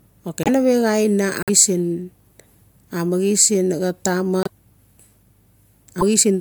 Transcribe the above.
okay nave ga aina a maxis sin xaa tamat a maxis sin